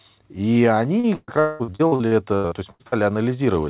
И они как раз вот делали это, то есть мы стали анализировать,